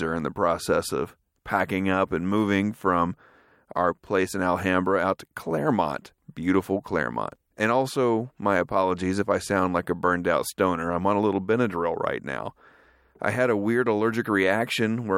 are in the process of packing up and moving from our place in Alhambra out to Claremont, beautiful Claremont. And also, my apologies if I sound like a burned out stoner. I'm on a little Benadryl right now. I had a weird allergic reaction where